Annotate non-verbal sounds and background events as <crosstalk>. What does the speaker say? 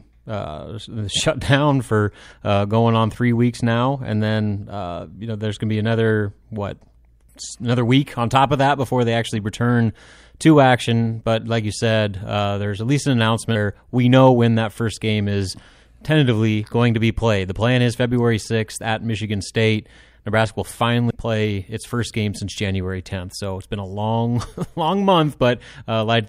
uh, <laughs> shut down for uh, going on three weeks now, and then uh, you know there's going to be another what another week on top of that before they actually return to action. But like you said, uh, there's at least an announcement where we know when that first game is tentatively going to be played. The plan is February 6th at Michigan State. Nebraska will finally play its first game since January 10th. So it's been a long, <laughs> long month, but uh, light at